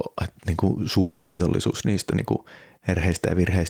että niin kuin suuri kiitollisuus niistä niin kuin erheistä ja virheistä